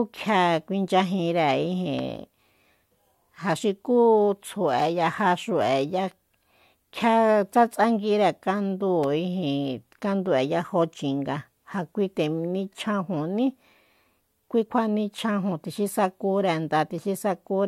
kjia cuinchyajinre ijin ja xukú tsju'e ya jaxú'e ya kjia tsa tsanguire kandúu ijin kandú'e yajo chinga ja kui tenichjajuní kui kjua nichjajo tuxi sakure nda tuxi sakure